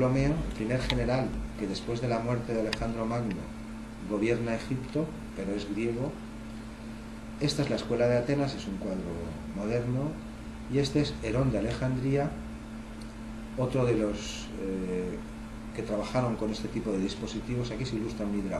Ptolomeo, el primer general que después de la muerte de Alejandro Magno gobierna Egipto, pero es griego. Esta es la escuela de Atenas, es un cuadro moderno, y este es Herón de Alejandría, otro de los eh, que trabajaron con este tipo de dispositivos. Aquí se ilustra un